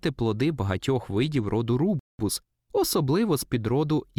плоди багатьох видів роду рубус, особливо з підроду